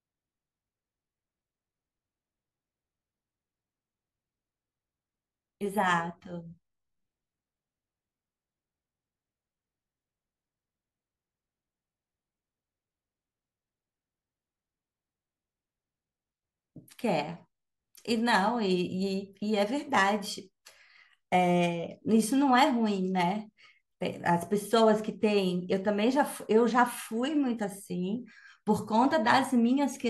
exato, quer. E não, e, e, e é verdade. Isso não é ruim, né? Tem- As pessoas que têm, eu também já, fu- eu já fui muito assim, por conta das minhas